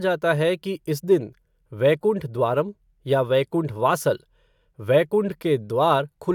जाता है कि इस दिन वैकुंठ द्वारम या वैकुंठ वासल, 'वैकुंठ के द्वार' खुले